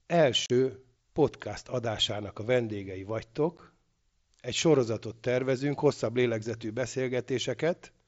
első podcast adásának a vendégei vagytok. Egy sorozatot tervezünk, hosszabb lélegzetű beszélgetéseket,